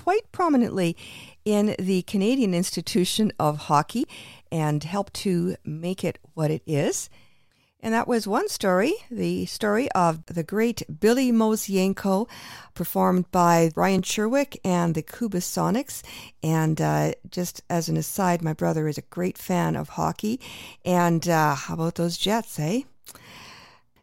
quite prominently in the Canadian institution of hockey and helped to make it what it is. And that was one story, the story of the great Billy Mosienko, performed by Ryan Cherwick and the Kubasonics. And uh, just as an aside, my brother is a great fan of hockey. And uh, how about those Jets, eh?